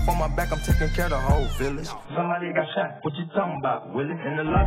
on my back, I'm taking care of the whole village. Somebody got shot, what you talking about, Willis? In the lobby